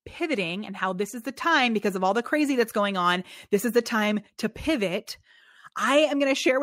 pivoting and how this is the time because of all the crazy that's going on, this is the time to pivot I am going to share